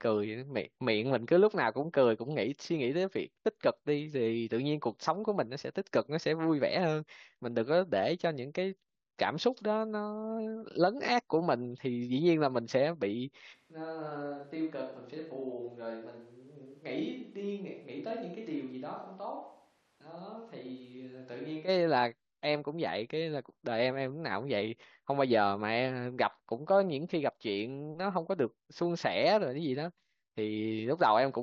cười miệng miệng mình cứ lúc nào cũng cười cũng nghĩ suy nghĩ tới việc tích cực đi thì tự nhiên cuộc sống của mình nó sẽ tích cực nó sẽ vui vẻ hơn mình đừng có để cho những cái cảm xúc đó nó lấn át của mình thì dĩ nhiên là mình sẽ bị nó tiêu cực mình sẽ buồn rồi mình nghĩ đi nghĩ tới những cái điều gì đó không tốt đó thì ờ, tự nhiên cái là em cũng vậy cái là cuộc đời em em lúc nào cũng vậy không bao giờ mà em gặp cũng có những khi gặp chuyện nó không có được suôn sẻ rồi cái gì đó thì lúc đầu em